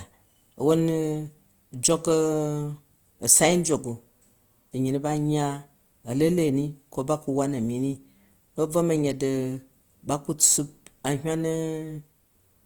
awon jak, asat njok u, amyyi mu bam yya alele ni ko ba ku wan amini, ba ku tsuup an hywan nu,